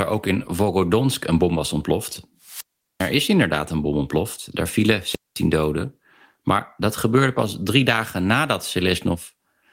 er ook in Vogodonsk een bom was ontploft. is inderdaad een bom ontploft. Daar vielen doden. Maar dat gebeurde pas drie dagen nadat Selesnov